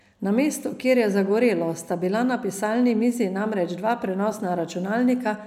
Na mestu, kjer je zagorelo, sta bila na pisalni mizi namreč dva prenosna računalnika